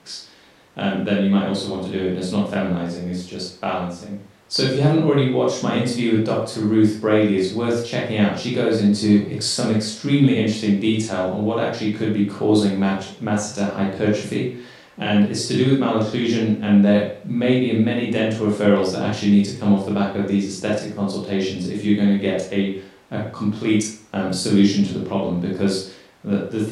um, then you might also want to do it. And it's not feminizing, it's just balancing. So if you haven't already watched my interview with Dr. Ruth Brady, it's worth checking out. She goes into ex- some extremely interesting detail on what actually could be causing mat- masseter hypertrophy. And it's to do with malocclusion, and there may be many dental referrals that actually need to come off the back of these aesthetic consultations if you're going to get a, a complete um, solution to the problem because the, the